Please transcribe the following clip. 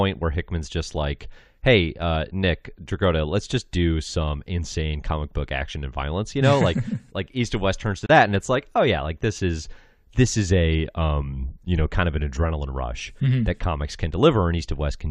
where Hickman's just like, "Hey, uh, Nick Dragotta, let's just do some insane comic book action and violence." You know, like like East of West turns to that, and it's like, "Oh yeah, like this is." This is a um, you know kind of an adrenaline rush mm-hmm. that comics can deliver, and East of West can